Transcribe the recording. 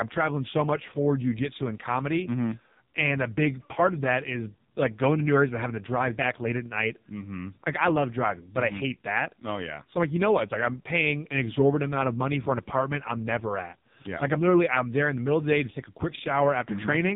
I'm traveling so much for jujitsu and comedy, mm-hmm. and a big part of that is like going to new areas and having to drive back late at night. Mm-hmm. Like I love driving, but I mm-hmm. hate that. Oh yeah. So I'm like, you know what? It's like I'm paying an exorbitant amount of money for an apartment I'm never at. Yeah. Like I'm literally I'm there in the middle of the day to take a quick shower after mm-hmm, training,